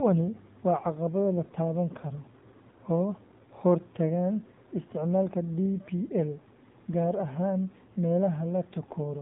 Kuwani waa caqabado la taaban karo oo hortaagan isticmaalka DPL, gaar ahaan meelaha la takooro,